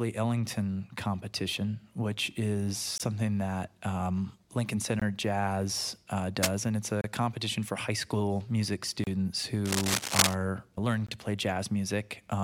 Ellington competition, which is something that um, Lincoln Center Jazz uh, does, and it's a competition for high school music students who are learning to play jazz music.